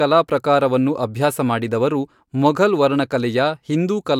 ಕಲಾಪ್ರಕಾರವನ್ನು ಅಭ್ಯಾಸ ಮಾಡಿದವರು ಮೊಘಲ್ ವರ್ಣಕಲೆಯ ಹಿಂದೂ